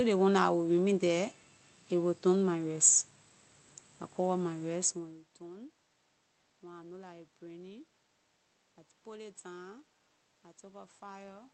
ley one dah will remain there, aay will done my rice. I cover my rice, when aay done, wen I do dah it burning, I put it down I takor fire